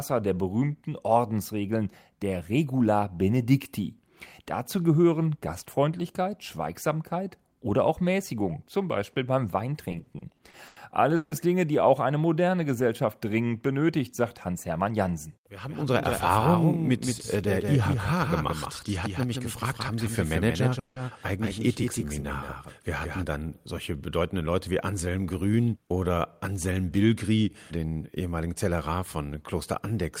der berühmten Ordensregeln der Regula Benedicti. Dazu gehören Gastfreundlichkeit, Schweigsamkeit, oder auch Mäßigung, zum Beispiel beim Weintrinken. Alles Dinge, die auch eine moderne Gesellschaft dringend benötigt, sagt Hans-Hermann Jansen. Wir haben unsere Erfahrungen mit äh, der IHK gemacht. Die hat nämlich gefragt, haben Sie für Manager eigentlich Ethikseminare? Wir hatten dann solche bedeutenden Leute wie Anselm Grün oder Anselm Bilgri, den ehemaligen Zellerar von Kloster Andex